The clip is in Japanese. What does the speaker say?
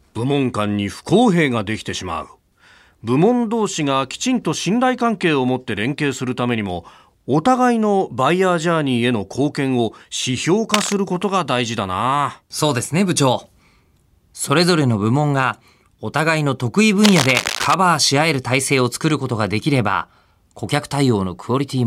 部門間に不公平ができてしまう。部門同士がきちんと信頼関係を持って連携するためにもお互いのバイヤージャーニーへの貢献を指標化することが大事だな。そうですね、部長。それぞれの部門がお互いの得意分野でカバーし合える体制を作ることができれば、顧客対応のクオリティ